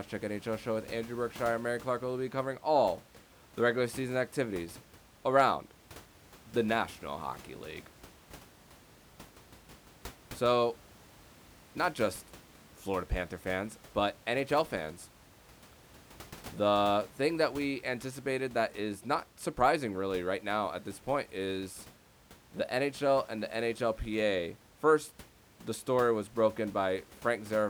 Crosscheck NHL show with Andrew Berkshire and Mary Clark will be covering all the regular season activities around the National Hockey League. So, not just Florida Panther fans, but NHL fans. The thing that we anticipated that is not surprising really right now at this point is the NHL and the NHLPA first the story was broken by Frank